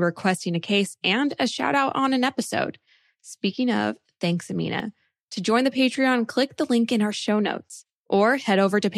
requesting a case, and a shout out on an episode. Speaking of, thanks, Amina. To join the Patreon, click the link in our show notes or head over to